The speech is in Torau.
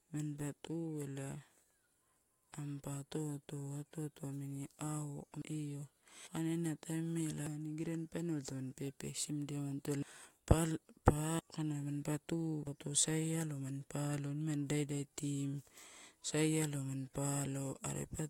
Manpa tu ela ampa atoato, atoato amini how io, kaina ena tame ela amani grand final tamani pepesimdia emanito la pa, pa kaina mampa tu ato sai alo mampa alo nimani ida, ida team. Sai alo mampa alo are papara